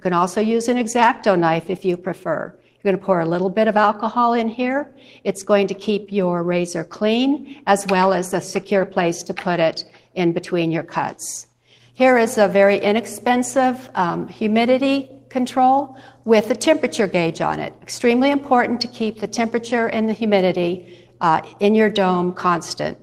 can also use an X-Acto knife if you prefer. You're gonna pour a little bit of alcohol in here. It's going to keep your razor clean as well as a secure place to put it in between your cuts. Here is a very inexpensive um, humidity control with a temperature gauge on it. Extremely important to keep the temperature and the humidity uh, in your dome constant.